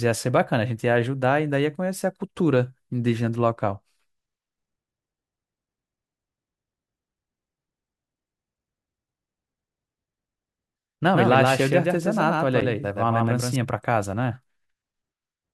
Ia ser bacana, a gente ia ajudar e ainda ia conhecer a cultura indígena do local. Não, e lá é cheio de artesanato, olha aí, levar uma lembrancinha para casa, né?